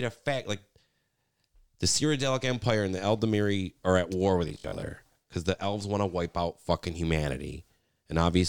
a fact, like, the Cyrodiilic Empire and the Aldmeri are at war with each other because the elves want to wipe out fucking humanity. And obviously,